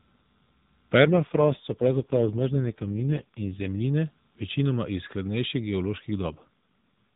Permafrost so pravzaprav zmrznjene kamnine in zemljine, večinoma iz hladnejši geoloških dob.